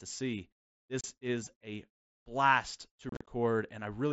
to see. This is a blast to record, and I really